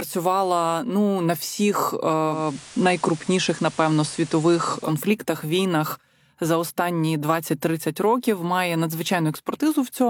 працювала ну на всіх е, найкрупніших, напевно, світових конфліктах, війнах за останні 20-30 років, має надзвичайну експертизу в цьому.